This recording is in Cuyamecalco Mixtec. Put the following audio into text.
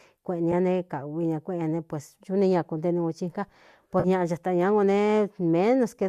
kueꞌenā ña ne kaūvi ña kuéꞌe ña eñu ne ña kunteni non chingá pues ñaꞌa chata ñāá ngo neé ménus ke